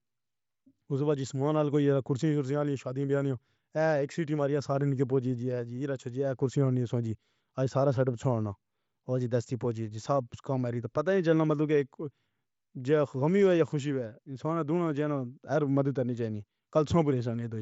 اُس دے بعد سمال کرسی۔ شادی وچ اک سیٹ ماریا سارے رُکے پوجی جی زیرہ چھجیا کرسی نیوژت۔ سارا سیٹ اپ ہونا۔ دستی پوجی جی صاحب دا مرید پتا چلنا۔ مطلب کہ کوئی جائے۔ غمی ہے خوشی ہے۔ انسان دونوں ہے۔ روم وچ موڈی تݨی چینی کَلپنا پوری سنی دویج